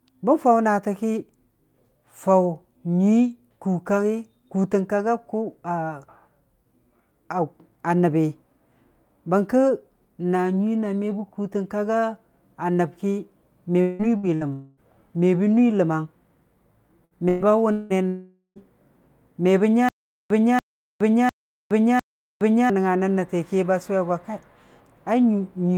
Bən Faʊ naatə ki, Fav nyuii ku kaggi, kutən kagga kʊ kutən kagga nəbbi, bərkə naa nyuii na me bə kutən kagga nəb ki me nuii bwiləmri, me bən nuii ləmmang, me ba wunəne me bən nya nəngangə nən nətti ki ba sʊwe go kai, ai nyuli